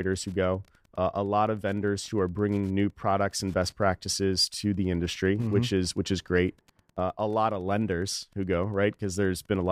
who go. Uh, a lot of vendors who are bringing new products and best practices to the industry, mm-hmm. which is which is great. Uh, a lot of lenders who go right because there's been a lot